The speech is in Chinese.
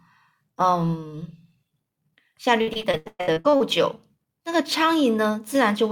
嗯，夏绿蒂等待的够久，那个苍蝇呢，自然就